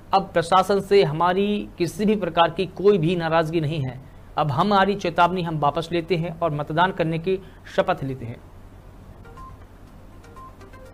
अब प्रशासन से हमारी किसी भी प्रकार की कोई भी नाराज़गी नहीं है अब हमारी चेतावनी हम वापस लेते हैं और मतदान करने की शपथ लेते हैं